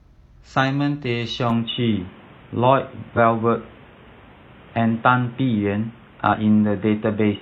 Simon Tay Seong Chee Lloyd Valberg and Tan Biyun are in the database